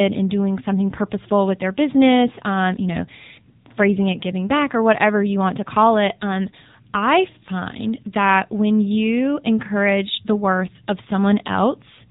in doing something purposeful with their business, um, you know, phrasing it giving back or whatever you want to call it. Um, I find that when you encourage the worth of someone else,